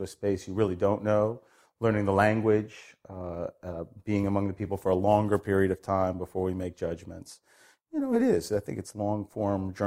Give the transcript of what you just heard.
a space you really don't know, learning the language, uh, uh being among the people for a longer period of time before we make judgments. You know, it is. I think it's long form